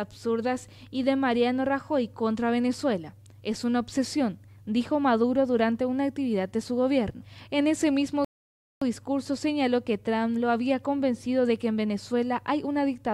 absurdas y de Mariano Rajoy contra Venezuela. Es una obsesión dijo Maduro durante una actividad de su gobierno. En ese mismo discurso señaló que Trump lo había convencido de que en Venezuela hay una